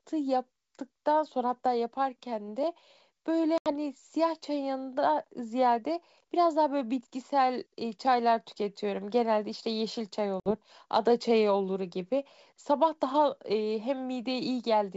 yaptıktan sonra hatta yaparken de böyle hani siyah çayın yanında ziyade biraz daha böyle bitkisel e, çaylar tüketiyorum. Genelde işte yeşil çay olur, ada çayı olur gibi. Sabah daha e, hem mideye iyi geldiğini